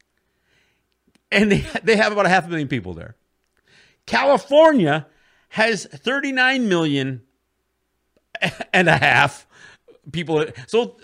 and they, they have about a half a million people there. California has 39 million and a half people. So